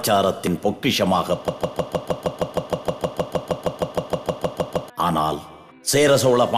கலாச்சாரத்தின் பொக்கிஷமாக ஆனால் சேர சோழ